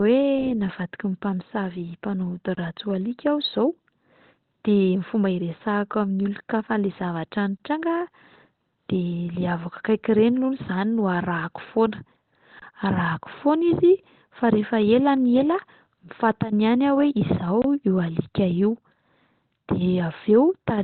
hoe navadiky ny mpamosavy mpanao ody ratsy ho alika aho izao, de ny fomba hiresahako amin'ny olon-kafa le zavatra nitranga de le havako akaiky ireny aloha izany no harahako foana, harahako foana izy fa rehefa ela ny ela fantany ihany aho hoe izaho io alika io, de avy eo